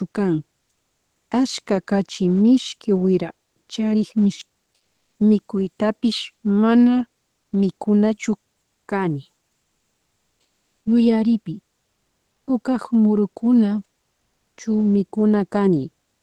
kan kashka kachi mishki wira charik mikuytapish mana mikunachu kani yuyaripi, pukak murukunchu mikuna kani